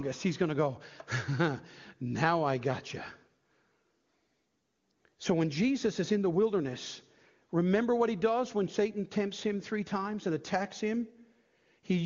He's going to go, Now I got you. So when Jesus is in the wilderness, remember what he does when Satan tempts him three times and attacks him? He